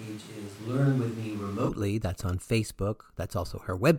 page is Learn With Me Remotely. That's on Facebook. That's also her